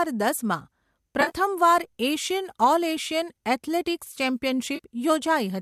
દસમાં, પ્રથમવાર Asian all Asian athletics championship યોજાઈ